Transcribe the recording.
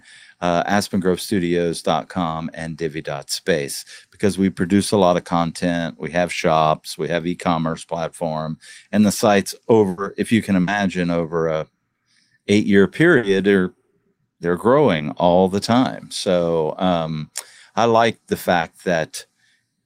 uh, aspengrovestudios.com and divi.space because we produce a lot of content. We have shops, we have e-commerce platform, and the site's over, if you can imagine, over a eight-year period, they're they're growing all the time. So um, I like the fact that